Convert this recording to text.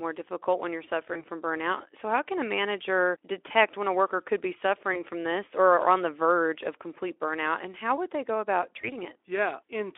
more difficult when you're suffering from burnout. So, how can a manager detect when a worker could be suffering from this or on the verge of complete burnout? And how would they go about treating it? Yeah. In